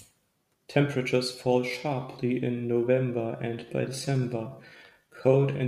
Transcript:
Temperatures fall sharply in November and by December, cold and